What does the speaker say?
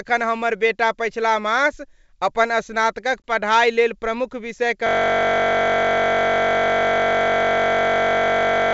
जखन हमर बेटा पछिला मास अपन स्नातकक पढ़ाइ लेल प्रमुख विषय